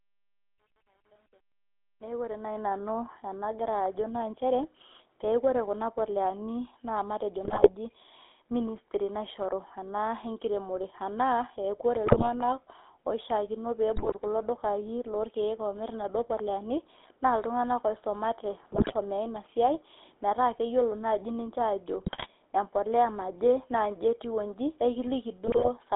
iropiyiani toldukai lenye. Niaku ore nai nanu enagira ajo naa nchere peeku ore kuna poleani naa matejo naji ministry naishoru ena enkiremore , anaa eeku ore iltunganak oishiakino pebol kulo dukai omir inaduo poleani naa iltunganak oisomate , oisomea inasiai, metaa keyiolo ninche ajo empolea naje naa inji etiu onji , ekiliki ake duo